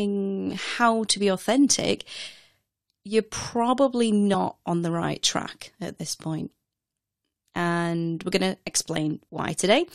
thinking how to be authentic, you're probably not on the right track at this point. And we're going to explain why today